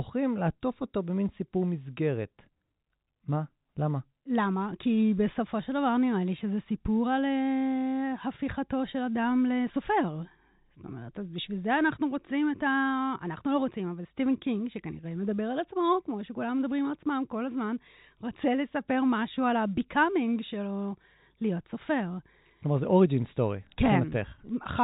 בוחרים לעטוף אותו במין סיפור מסגרת. מה? למה? למה? כי בסופו של דבר נראה לי שזה סיפור על uh, הפיכתו של אדם לסופר. זאת אומרת, אז בשביל זה אנחנו רוצים את ה... אנחנו לא רוצים, אבל סטיבן קינג, שכנראה מדבר על עצמו, כמו שכולם מדברים על עצמם כל הזמן, רוצה לספר משהו על ה-becoming שלו, להיות סופר. כלומר, זה אוריג'ין כן, סטורי, מבחינתך. כן, חד